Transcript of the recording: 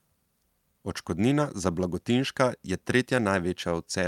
Odškodnina za Blagotinška je tretja največja v